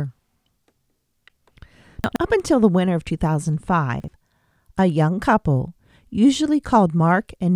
Now, up until the winter of 2005, a young couple, usually called Mark and